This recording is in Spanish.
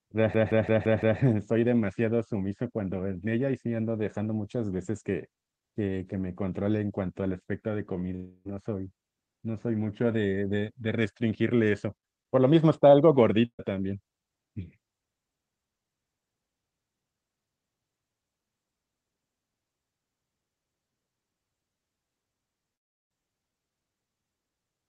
soy demasiado sumiso cuando en ella y sí ando dejando muchas veces que que, que me controle en cuanto al aspecto de comida, no soy, no soy mucho de, de, de restringirle eso. Por lo mismo está algo gordita también.